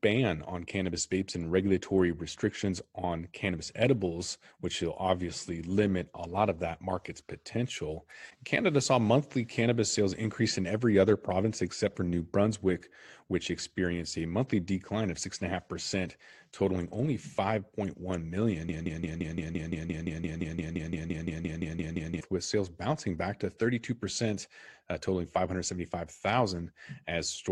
ban on cannabis vapes and regulatory restrictions on cannabis edibles, which will obviously limit a lot of that market's potential. Canada saw monthly cannabis sales increase in every other province except for New Brunswick, which experienced a monthly decline of 6.5%, totaling only 5.1 million. with sales bouncing back to 32% uh, totaling 575,000 as stores